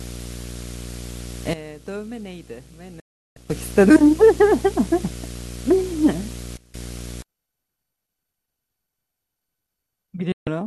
Ee, dövme neydi ve ne anlatmak istedin? Biliyorum.